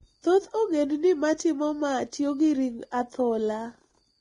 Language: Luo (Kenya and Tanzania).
Thoth ogendni ma timo ma, tiyo gi ring athola.